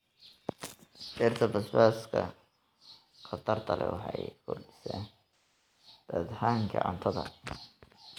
Dhirta basbaaska khatarta leh waxay kordhisaa dhadhanka cuntada.